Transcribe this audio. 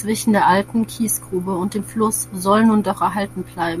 zwischen der alten Kiesgrube und dem Fluss soll nun doch erhalten bleiben.